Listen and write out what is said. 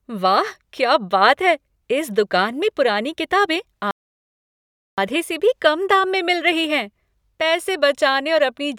वाह, क्या बात है! इस दुकान में पुरानी किताबें आधे से भी कम दाम में मिल रही हैं। पैसे बचाने और अपनी